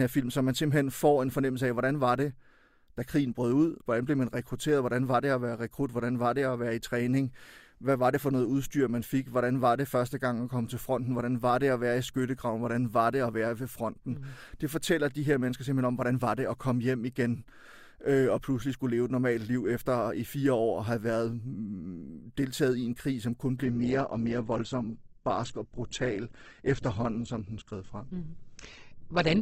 her film, så man simpelthen får en fornemmelse af, hvordan var det, da krigen brød ud? Hvordan blev man rekrutteret? Hvordan var det at være rekrut? Hvordan var det at være i træning? hvad var det for noget udstyr, man fik, hvordan var det første gang at komme til fronten, hvordan var det at være i skyttegraven, hvordan var det at være ved fronten. Mm. Det fortæller de her mennesker simpelthen om, hvordan var det at komme hjem igen øh, og pludselig skulle leve et normalt liv efter i fire år at have været mm, deltaget i en krig, som kun blev mere og mere voldsom, barsk og brutal efterhånden, som den skred frem. Mm. Hvordan